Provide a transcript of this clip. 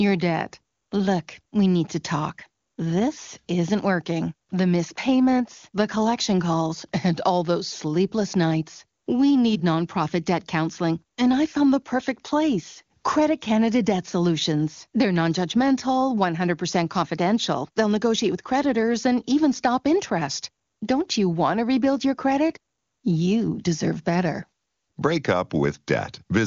your debt. Look, we need to talk. This isn't working. The missed payments, the collection calls, and all those sleepless nights. We need nonprofit debt counseling, and I found the perfect place Credit Canada Debt Solutions. They're non judgmental, 100% confidential. They'll negotiate with creditors and even stop interest. Don't you want to rebuild your credit? You deserve better. Break up with debt. Visit